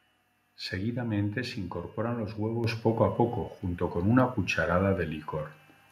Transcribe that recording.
Seguidamente se incorporan los huevos poco a poco, junto con una cucharada de licor.